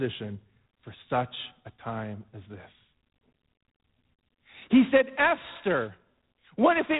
position for such a time as this. He said, Esther, what if it